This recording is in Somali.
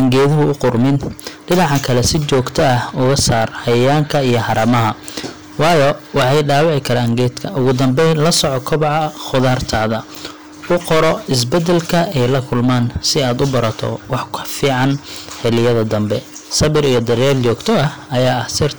geeduhu u qudhmin. Dhinaca kale, si joogto ah uga saar cayayaanka iyo haramaha, waayo waxay dhaawici karaan geedka. Ugu dambayn, la soco kobaca khudaartaada, oo qoro isbeddelka ay la kulmaan, si aad u barato wax ka fiican xilliyada danbe. Sabir iyo daryeel joogto ah ayaa ah sirta